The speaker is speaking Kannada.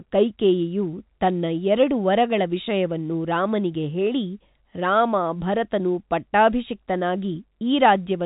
ಕೈಕೇಯಿಯು ತನ್ನ ಎರಡು ವರಗಳ ವಿಷಯವನ್ನು ರಾಮನಿಗೆ ಹೇಳಿ ರಾಮ ಭರತನು ಪಟ್ಟಾಭಿಷಿಕ್ತನಾಗಿ ಈ ರಾಜ್ಯವನ್ನು